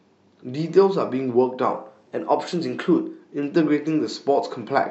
details are being worked out and options include integrating the sports complex